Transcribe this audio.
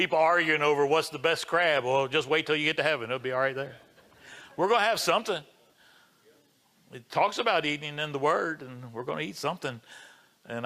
People arguing over what's the best crab. Well, just wait till you get to heaven. It'll be all right there. We're going to have something. It talks about eating in the Word, and we're going to eat something. And